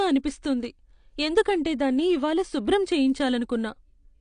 అనిపిస్తుంది ఎందుకంటే దాన్ని ఇవాళ శుభ్రం చేయించాలనుకున్నా.